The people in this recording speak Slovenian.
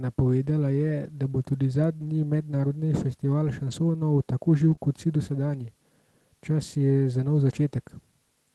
Napovedala je, da bo tudi zadnji mednarodni festival šansonov tako živ kot vsi dosedanji: "Čas je za nov začetek!